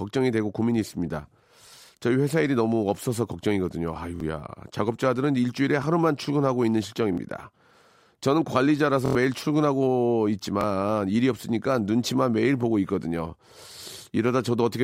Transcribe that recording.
걱정이 되고 고민이 있습니다. 저희 회사 일이 너무 없어서 걱정이거든요. 아이구야 작업자들은 일주일에 하루만 출근하고 있는 실정입니다. 저는 관리자라서 매일 출근하고 있지만 일이 없으니까 눈치만 매일 보고 있거든요. 이러다 저도 어떻게